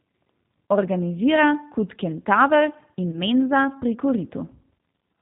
Organizira Kud Kentaver in Menza pri koritu.